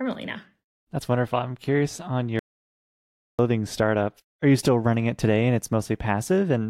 permanently now. That's wonderful. I'm curious on your clothing startup are you still running it today and it's mostly passive? And